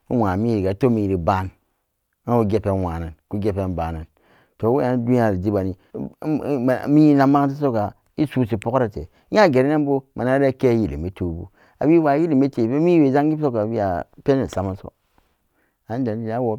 i'nwamiriga etebmiri ba'an an ege pen nwa nan kuge pebanan to weyan duniyaro jibani mi nak makaranta soga icuci poggarate nya geranan bo manaran eke illumi tubu a wewa ilimi tebe miwe zangi soga wii apenden samanso an daliliden a wobeen